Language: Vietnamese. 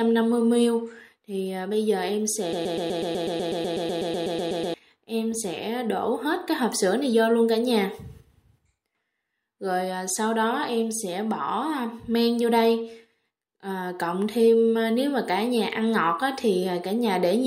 250ml thì à, bây giờ em sẽ em sẽ đổ hết cái hộp sữa này vô luôn cả nhà rồi à, sau đó em sẽ bỏ à, men vô đây à, cộng thêm à, nếu mà cả nhà ăn ngọt á, thì cả nhà để